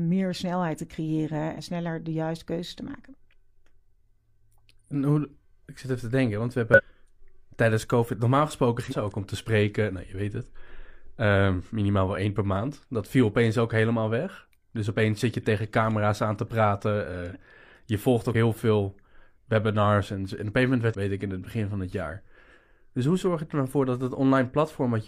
meer snelheid te creëren sneller de juiste keuzes te maken ik zit even te denken, want we hebben tijdens COVID... Normaal gesproken ook om te spreken. Nou, je weet het. Ehm, minimaal wel één per maand. Dat viel opeens ook helemaal weg. Dus opeens zit je tegen camera's aan te praten. Eh, je volgt heel veel webinars. En, en op een gegeven moment werd weet ik, in het begin van het jaar. Dus hoe zorg je ervoor dat het online platform wat